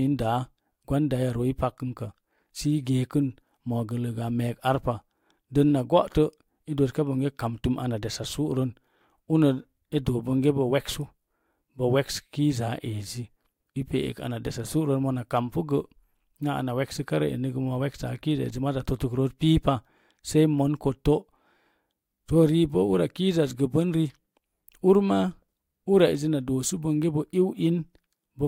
min daa gwan daiya ro̱o̱i i pakənka sə i ga̱akən moogə ləəgə a me̱e̱k arpa den na gotə i dooska bongə ana kamtə ina desa su ron uno i do̱o̱ bo̱o̱ngə bo wegsu bo weke̱ kiizaa eezi i pe'ek ana desa su'ron mo̱na kampu gə naa ana wekska rə eni gə mo̱o̱ wekssa kiiza ezigə maza totuk rooz piipa sei mon kotto. To̱o̱ ri bo ura kiizaz bən gəbən rii urm ura ezi na do̱o̱su ri iiu in bo